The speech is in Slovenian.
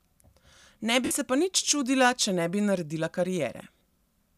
Ne bi se pa nič čudila, če ne bi naredila kariere.